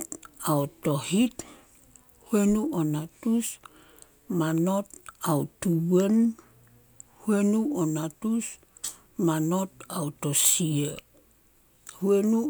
ao tohit, huenu o natus manot ao tuwen, huenu o natus manot ao tosia, huenu